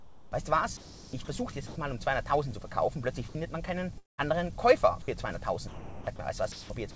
weißt du was, ich versuche jetzt mal um 200.000 zu verkaufen, plötzlich findet man keinen anderen Käufer für 200.000. Sagt man, weißt du was, ich probiere jetzt